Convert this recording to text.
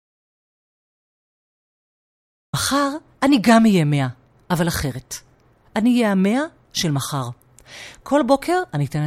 מחר אני גם אהיה מאה, אבל אחרת. אני אהיה המאה של מחר. כל בוקר אני אתן